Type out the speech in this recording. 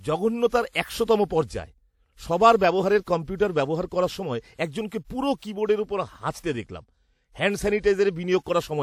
জঘন্যতার একশোতম পর্যায়! সবার ব্যবহারের কম্পিউটার ব্যবহার করার সময় একজনকে পুরো কীবোর্ডের ওপর হাঁচতে দেখলাম। হ্যাণ্ড স্যানিটাইজারে বিনিয়োগ করার সময়